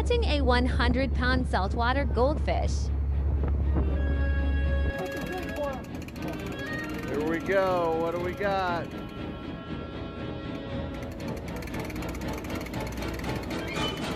catching a 100-pound saltwater goldfish. Here we go. What do we got?